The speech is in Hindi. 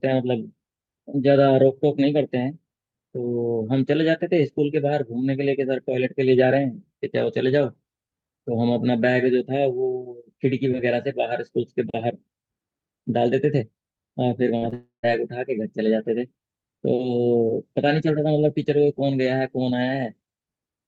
हैं मतलब ज़्यादा रोक टोक नहीं करते हैं तो हम चले जाते थे स्कूल के बाहर घूमने के लिए कि सर टॉयलेट के लिए जा रहे हैं कि चाहे चले जाओ तो हम अपना बैग जो था वो खिड़की वगैरह से बाहर स्कूल के बाहर डाल देते थे और फिर वहां से बैग उठा के घर चले जाते थे तो पता नहीं चलता था मतलब टीचर को कौन गया है कौन आया है